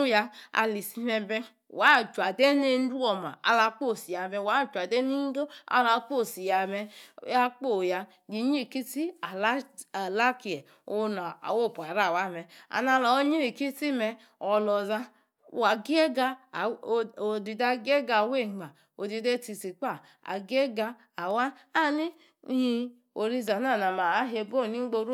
ya ali si meme waa chua dei ni yeindua oma ala kposi ya me. Waa chua de wingo ala kposi ya me. A kpoi ya. Yiyrikisi alaa ke onua awopu arawa me. Ana alo yrikisi me oor loza waa geiga aa odidee a gei ga aweingba. Odide tchi tchi agenga aa aha nii ing oriza na na maha hei bong ming boru